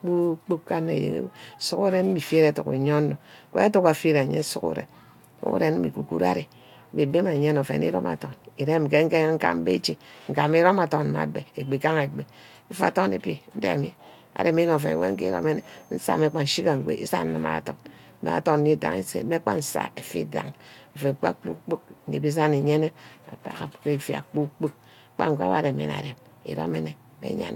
kpor-kpork sughuren mme fîaith educk iye onor. owor afaith educk aye sughuren sughuren mme guhuro ari. abebe mma ayen oven iromé adon. Éme nga gam ber chi. îndi romé́ adorn mmeabe. egbí ke egbi adorn íbi indeme aremi oven ijeromine. nsahame Nshina. ígahare nne ke adorn. mma adorn nse. maba nse efidiahe. oven kpor-kpork inem isan eyene effia kpor-kpork bange abbe aremi-nne arem mme